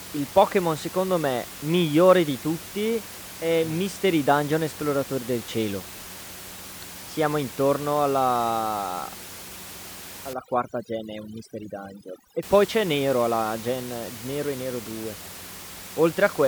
il Pokémon secondo me migliore di tutti è mm. Mystery Dungeon Esploratore del Cielo siamo intorno alla, alla quarta gen, è un Mystery Dungeon. E poi c'è Nero, alla gen Nero e Nero 2. Oltre a